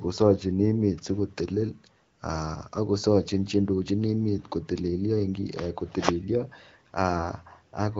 kosochin emet sikotelel ak kosochin che indochin emet kotelelyo